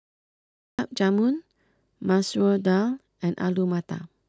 Gulab Jamun Masoor Dal and Alu Matar